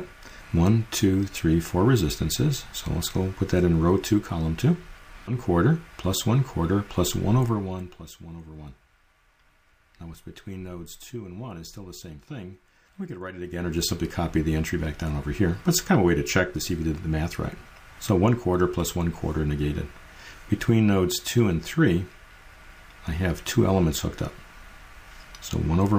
one, two, three, four resistances. So let's go put that in row two, column two. One quarter plus one quarter plus one over one plus one over one. Now what's between nodes two and one is still the same thing. We could write it again or just simply copy the entry back down over here. But it's kind of a way to check to see if we did the math right. So one quarter plus one quarter negated. Between nodes two and three, I have two elements hooked up. So 1 over